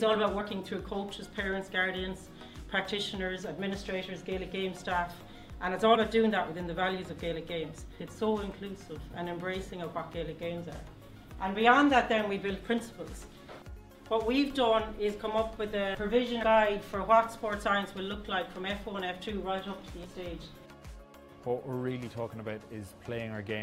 all about working through coaches, parents, guardians, practitioners, administrators, Gaelic Games staff, and it's all about doing that within the values of Gaelic Games. It's so inclusive and embracing of what Gaelic Games are. And beyond that then we build principles. What we've done is come up with a provision guide for what sports science will look like from F1, F2 right up to the stage. What we're really talking about is playing our games,